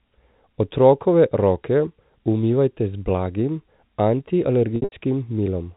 Otrokove roke umivajte z blagim, antialergijskim milom.